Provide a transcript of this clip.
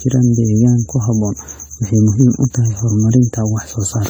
jiraan deegaan ku habboon waxay muhiim u tahay horumarinta wax soo saarka.